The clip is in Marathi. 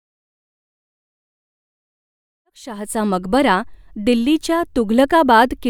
सुलतान गियाथ उद दीन तुघलक शाहचा मकबरा दिल्लीच्या तुघलकाबाद